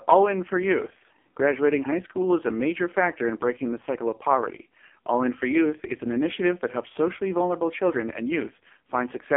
All In for Youth. Graduating high school is a major factor in breaking the cycle of poverty. All In for Youth is an initiative that helps socially vulnerable children and youth find success